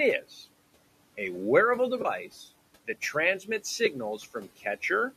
is a wearable device that transmits signals from catcher